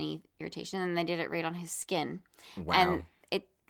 any irritation. And they did it right on his skin. Wow. And it